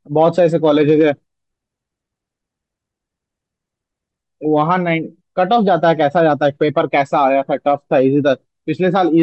बहुत सारे ऐसे कॉलेजेस है वहाँ नाइन कट ऑफ जाता है कैसा जाता है पेपर कैसा आया था टफ था इजी था पिछले साल